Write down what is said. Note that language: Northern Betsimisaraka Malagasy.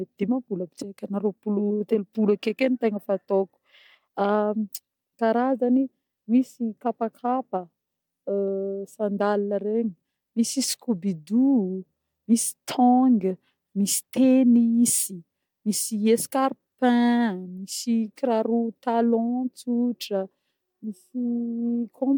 dimampolo aby tsy eko na rôpolo, telopolo akeke ny tegna fatôko. Karazany: misy kapakapa, sandale regny, misy scoubidou, misy tongue, misy tennis, misy escarpin, misy kiraro talon tsotra, misy